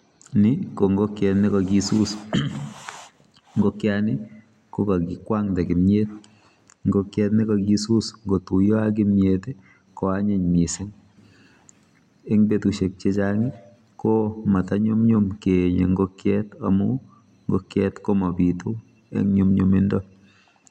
Ni kongokiet ne kakisus ngokiani kokakikwangde kimyet ngokiet nekakisus ngotuiyo ak kimyet[i] koanyiny mising eng betusiek chechang komatanyumnyum keenye ngokiet amu ngokiet komabitu eng nyumnyumindo